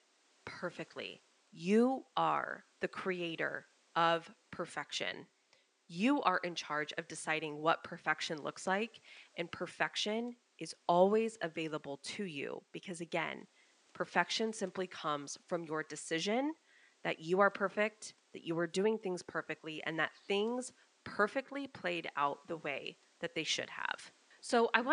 perfectly. You are the creator of perfection. You are in charge of deciding what perfection looks like, and perfection is always available to you because, again, perfection simply comes from your decision that you are perfect, that you are doing things perfectly, and that things perfectly played out the way that they should have. So I want